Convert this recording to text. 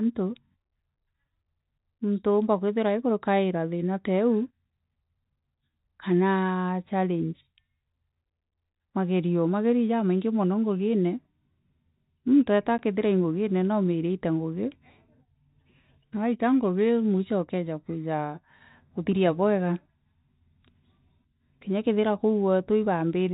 ontû mûntû aûmbika kwithira akûrûkaira thina ta ûû kana challenge, magerio ijamaingj mono ngûgire mûntû eta kehira ngûgina naûmbire aite ngûgi na ata ngûgi mûico ûkesa kwija kûhiria bwega kinya kethira koû kwetû ibamfirire